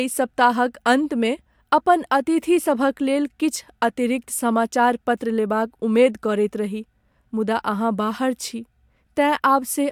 एहि सप्ताहक अन्तमे अपन अतिथिसभक लेल किछु अतिरिक्त समाचार पत्र लेबाक उम्मेद करैत रही मुदा अहाँ बाहर छी तेँ आब से